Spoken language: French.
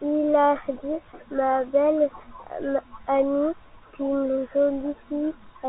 Il a dit, ma belle amie, qu'une jolie fille